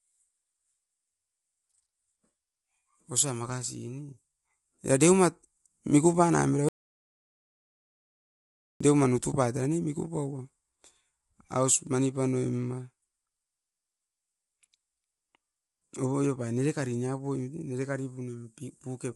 Osa makasi ne. Era deumat miku panam era utu pait, aus mani panoim. Ovoio pai nerakkari nia ppoimit.